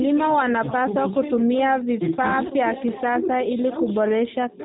wanapaswa kutumia vifaa vya kisasa ili kuboresha